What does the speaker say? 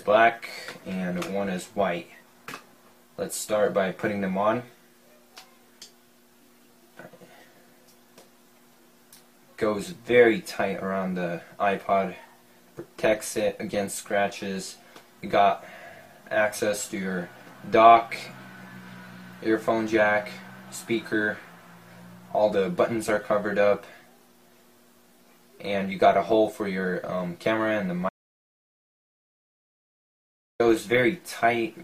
black and one is white. Let's start by putting them on. Goes very tight around the iPod. Protects it against scratches. You got access to your dock, earphone jack, speaker. All the buttons are covered up and you got a hole for your um, camera and the goes very tight